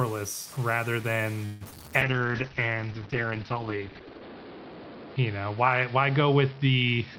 Corlys rather than Eddard and Darren Tully? You know, why why go with the